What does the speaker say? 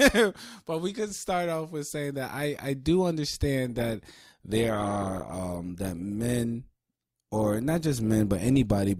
but we could start off with saying that I, I do understand that there are um that men or not just men but anybody